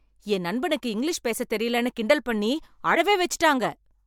என் நண்பனுக்கு இங்கிலீஷ் பேச தெரியலைன்னு கிண்டல் பண்ணி அழவே வெச்சுட்டாங்க.